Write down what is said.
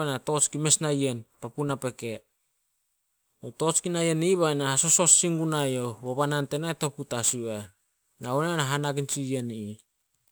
na torch gun mes nayen papu napeke. Na torch gun nayen i ih bai na hasosos sin gunai youh. Bo banan tena toput as yu eh. Nao gu nah be na hana gun tsiyen i ih.